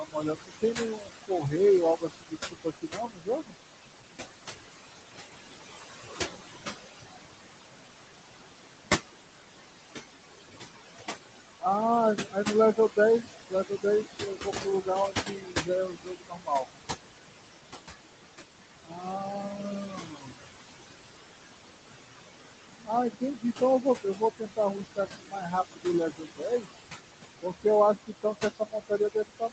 uma olhada. Não tem nenhum correio ou algo assim do tipo aqui não no jogo? Ah, aí no level 10, level dez eu vou pro lugar onde já é o jogo normal. Ah. Ah, entendi. Então eu vou, eu vou tentar rushar aqui o mais rápido o level 10, porque eu acho que então que essa montaria deve estar no